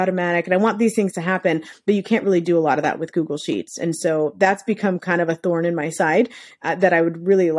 automatic and I want these things to happen, but you can't really do a lot of that with Google Sheets. And so that's become kind of a thorn in my side uh, that I would really